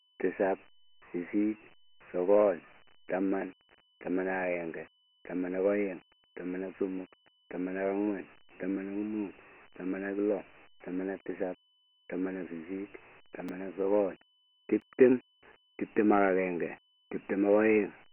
tisap, sisit, sokol, taman, taman ak ageng'e, taman ak aeng, taman ak somk, taman ak angwan, taman ak muut, taman ak loo, taman ak tisap, taman ak sisit, taman ak sogol, tiptem, tiptem ak ageng'e, tiptem ak aeng,